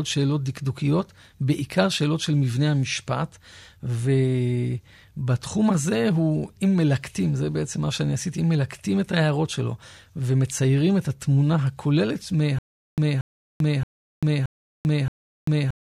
שאלות דקדוקיות, בעיקר שאלות של מבנה המשפט, ובתחום הזה הוא, אם מלקטים, זה בעצם מה שאני עשיתי, אם מלקטים את ההערות שלו ומציירים את התמונה הכוללת מהעולם